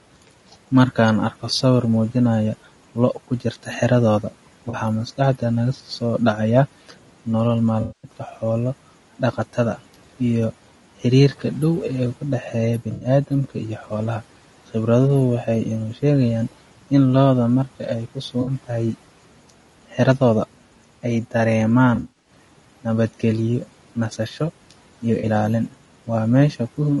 Markaan aragno sawir muujinaya lo’ ku jirta xeradooda, waxaa maskaxda naga soo dhacaya nolol maalmeedka xoolo-dhaqatada iyo xiriirka dhow ee ka dhexeeya bini’aadamka iyo xoolaha. Khibraddu waxay inoo sheegeysaa in lo’da, marka ay ku sugan yihiin xeradooda, ay dareemaan nabadgalyo, nasasho, iyo ilaalin. Waa meesha ay ku